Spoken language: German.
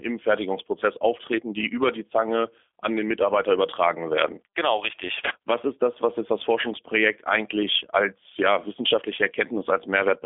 im Fertigungsprozess auftreten, die über die Zange an den Mitarbeiter übertragen werden. Genau, richtig. Was ist das, was jetzt das Forschungsprojekt eigentlich als ja, wissenschaftliche Erkenntnis, als Mehrwert